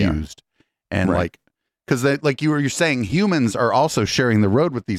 confused yeah. and right. like because like you were you're saying humans are also sharing the road with these